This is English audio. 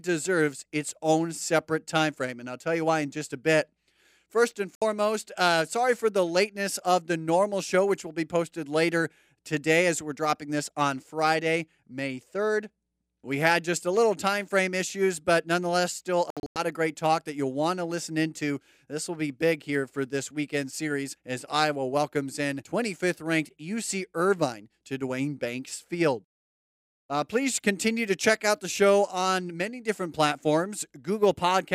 deserves its own separate time frame. And I'll tell you why in just a bit. First and foremost, uh, sorry for the lateness of the normal show, which will be posted later today as we're dropping this on Friday, May 3rd. We had just a little time frame issues, but nonetheless, still a lot of great talk that you'll want to listen into. This will be big here for this weekend series as Iowa welcomes in 25th ranked UC Irvine to Duane Banks Field. Uh, please continue to check out the show on many different platforms Google Podcasts,